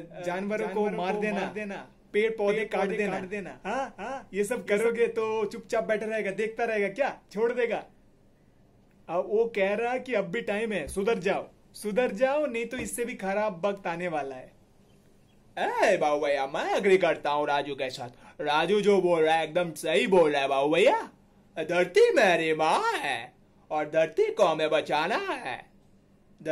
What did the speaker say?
जानवरों को मार देना पेड़ पौधे काट देना हाँ ये सब करोगे तो चुपचाप बैठा रहेगा देखता रहेगा क्या छोड़ देगा अब वो कह रहा कि अब भी टाइम है सुधर जाओ सुधर जाओ नहीं तो इससे भी खराब वक्त आने वाला है अरे बाबू भैया मैं अग्री करता हूँ राजू के साथ राजू जो बोल रहा है एकदम सही बोल रहा है बाबू भैया धरती मेरी माँ है और धरती को हमें बचाना है